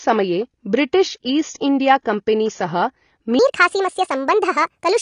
समये, British East India Company सह मीर् खासिमस्य सम्बन्धः